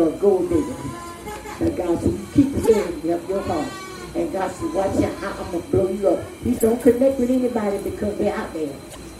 a gold digger. But God said, you keep the sincerity of your heart. And God said, watch out, I'm going to blow you up. He don't connect with anybody because they're out there.